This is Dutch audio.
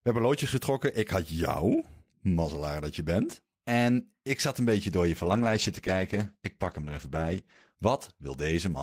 hebben loodjes getrokken. Ik had jou, mazzelaar dat je bent. En ik zat een beetje door je verlanglijstje te kijken. Ik pak hem er even bij. Wat wil deze